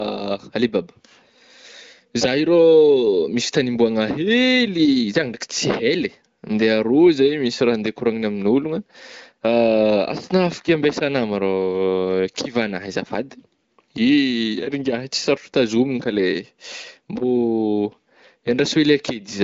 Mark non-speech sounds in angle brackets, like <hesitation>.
ah, <unintelligible> baba, <noise> zah io rô, <hesitation> misy tagny ombagna hely iihh, zany ndraiky tsy ela eh, ndeha aroa zah io misy raha andeha koragnana amin'ologna <hesitation> ansa na afaka iambesagna ma rô kivàgna io zafady, i ry ngiahy io tsy sarotra tazomigna ka le <noise> mbô ôh, iandraso hely aky edy